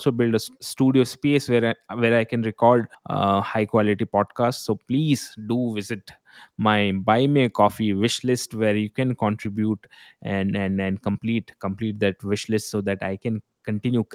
also build a studio space where I, where I can record uh, high quality podcasts. So please do visit my buy me a coffee wish list where you can contribute and and and complete complete that wish list so that i can continue